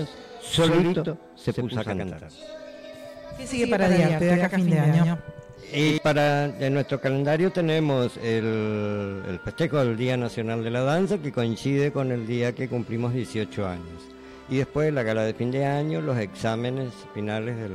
solito se puso a cantar. ¿Qué sigue para Diarte de acá a fin de año? Y para en nuestro calendario tenemos el, el, festejo del Día Nacional de la Danza que coincide con el día que cumplimos 18 años. Y después la gala de fin de año, los exámenes finales del,